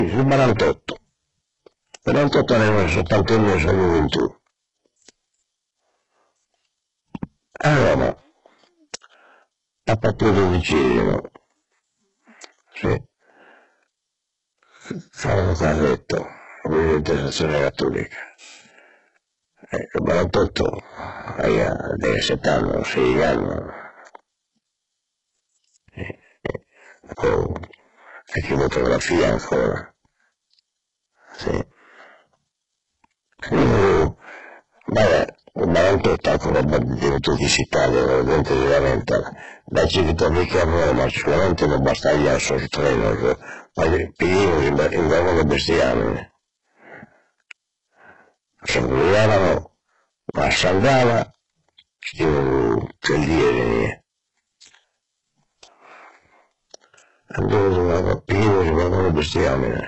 su barantotto, barantotto andemus a s'ottantenniu 'e sa gioventù, a Roma, Papa Pio dodicesimo si Carlo Carretto su presidente de s'azione cattolica, e su barantotto aia deghessett'annos seigh'annos o carchi fotografia ancora si 'idimus abbaida su barantotto ancora Italia sa zente si lamentat dai Civitavecchia a Roma sigomente non bastaian sos trenos pighemus in in vagone bestiamine, a sa furriada no, ma a s'andada fimus tres dies inie, andemus a pighemus in vagone bestiamine